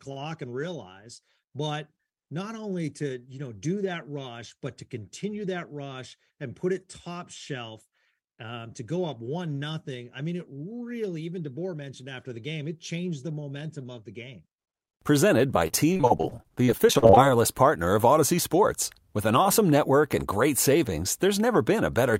clock and realize, but not only to, you know, do that rush, but to continue that rush and put it top shelf um, to go up one nothing. I mean, it really, even DeBoer mentioned after the game, it changed the momentum of the game. Presented by T Mobile, the official wireless partner of Audacy Sports. With an awesome network and great savings, there's never been a better